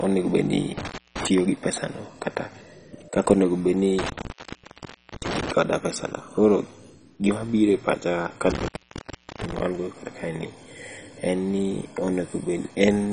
onego bedni itiyogi pesano kata kaka onego bedni koda pesano. Koro gima biro epacha mawango kar kaeni. En ni onego bedni en